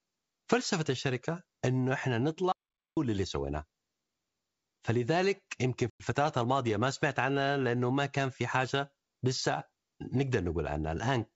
فلسفه الشركه انه احنا نطلع نقول اللي سويناه فلذلك يمكن في الفترات الماضيه ما سمعت عنها لانه ما كان في حاجه لسه نقدر نقول عنها الان